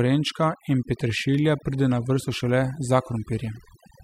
korenčka in peteršilja pride na vrsto šele za krompirjem.